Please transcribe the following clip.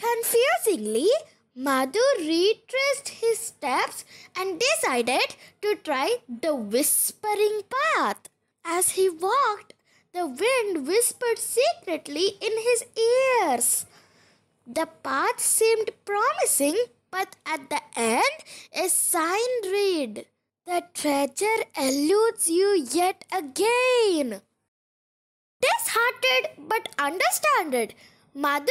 Confusingly, Madhu retraced his steps and decided to try the whispering path. As he walked, the wind whispered secretly in his ears. The path seemed promising, but at the end, a sign read, The treasure eludes you yet again. Disheartened but understanding, Madhu